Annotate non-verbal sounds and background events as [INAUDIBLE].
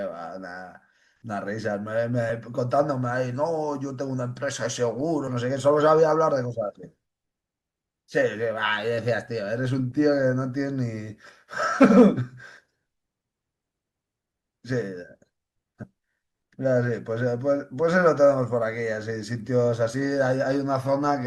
una, unas risas, me, me- contándome ahí, no, yo tengo una empresa de seguros, no sé qué, solo sabía hablar de cosas así. Sí, sí, va, y decías, tío, eres un tío que no tienes ni... [LAUGHS] Sí, Ya, sí, pues, eh, pues, pues eso tenemos por aquí, así, sitios así. Hay, hay una zona